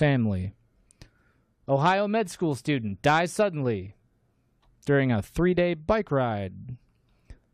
family. Ohio med school student dies suddenly during a three day bike ride.